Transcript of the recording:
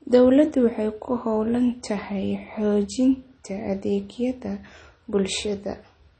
Dawladdu waxay ku hawlan tahay xoojinta adeegyada bulshada.